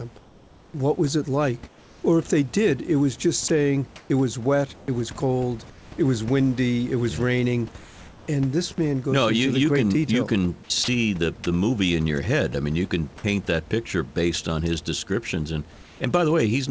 what was it like? Or if they did, it was just saying it was wet, it was cold, it was windy, it was yeah. raining. And this man goes no, into you, the you great can, detail. You can see the, the movie in your head. I mean, you can paint that picture based on his descriptions. And, and by the way, he's